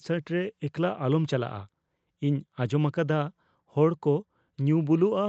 Concert ᱨᱮ ᱮᱠᱞᱟ ᱟᱞᱚᱢ ᱪᱟᱞᱟᱜᱼᱟ ᱾ ᱤᱧ ᱟᱸᱡᱚᱢ ᱟᱠᱟᱫᱟ ᱦᱚᱲᱠᱚ ᱧᱩ ᱵᱩᱞᱩᱜᱼᱟ